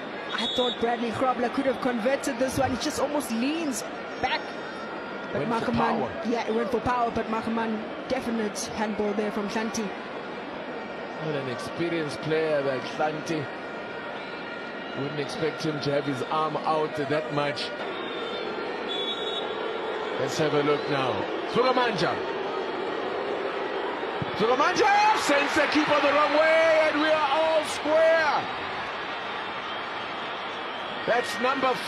I thought Bradley Grobler could have converted this one. He just almost leans back. But power. yeah, it went for power, but Margeman, definite handball there from Hlanti. What an experienced player like Hlanti. Wouldn't expect him to have his arm out that much. Let's have a look now. Suramanja. Suramanja sends the keeper the wrong way and we are all square. That's number